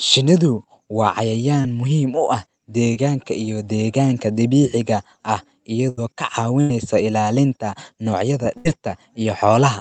Shinnidu waa cayayaan muhiim u ah deegaanka iyo deegaanka dabiiciga ah iyadoo ka caawinaysa ilaalinta noocyada dhirta iyo xoolaha.